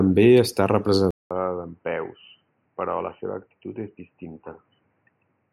També està representada dempeus, però la seva actitud és distinta.